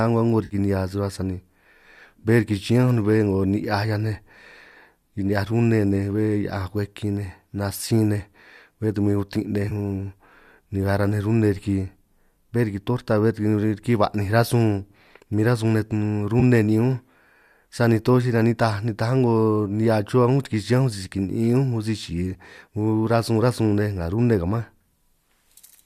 a'ngo a'ngo riki nihiaa si rruhuaj, sani bé riki chiñánj unj ni bé 'ngo nihia 'hiaj nej ni'hiaj rune nej, bé hia'aj kwej kin nej natsin nej bé ta bin utinj nej, un ni ara nej rune riki bé riki torta bé riki riki ba'ninj rasun min rasun nej rune ni'in unj, sani toj si nitaj nitaj a'ngo nihia cha unj riki chiñán unj, sisi kini'in unj un si chi'i 'ngo rasun ranj su nga rune ka' mánj.